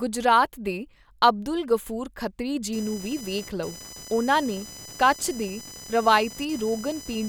ਗੁਜਰਾਤ ਦੇ ਅਬਦੁਲ ਗ਼ਫ਼ੂਰ ਖ਼ਤਰੀ ਜੀ ਨੂੰ ਵੀ ਵੇਖ ਲਓ, ਉਨ੍ਹਾਂ ਨੇ ਕੱਛ ਦੇ ਰਵਾਇਤੀ ਰੋਗਨ